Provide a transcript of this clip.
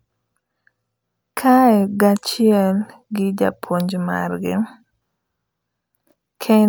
kae gachiel gi japuonj margi. Kendo